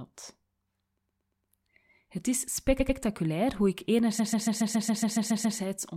genot. Het is spectaculair hoe ik enerzijds